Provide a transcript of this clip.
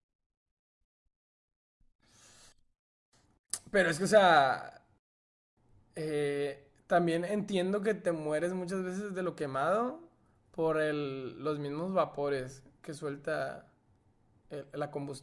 Pero es que, o sea, eh, también entiendo que te mueres muchas veces de lo quemado por el- los mismos vapores que suelta el- la